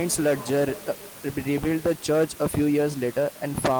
Ludger rebuilt the church a few years later, and found